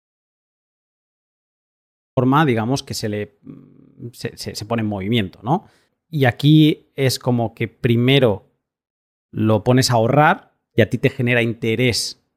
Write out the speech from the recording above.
circular plataforma, digamos, que se le mm, se pone en movimiento, ¿no? Y aquí es como que primero lo pones a ahorrar y a ti te genera interés